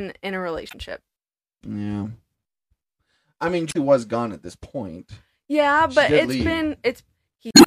and in a relationship. Yeah. I mean, was gone at this point. Yeah, but it's leave. been it's